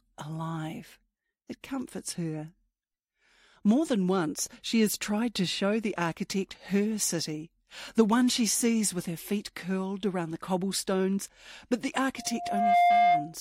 alive. It comforts her. More than once, she has tried to show the architect her city, the one she sees with her feet curled around the cobblestones, but the architect only frowns.